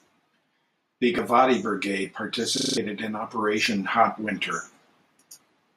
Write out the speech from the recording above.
The Givati Brigade participated in Operation Hot Winter.